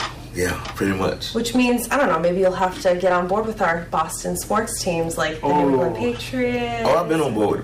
yeah, pretty much. Which means I don't know. Maybe you'll have to get on board with our Boston sports teams, like the oh. New England oh. Patriots. Oh, I've been on board with